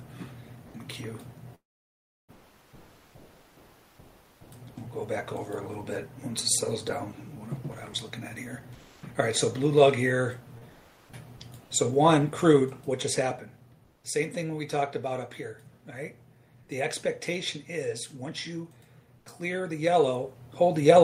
queue. go back over a little bit once it settles down what, what I was looking at here. All right, so blue lug here. So one, crude, what just happened? Same thing we talked about up here, right? The expectation is once you clear the yellow, hold the yellow,